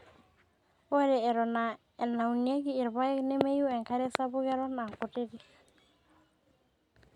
Ore Eton aa enaunieki irpaek nemeyieu enkare sapuk Eton aa kutitik.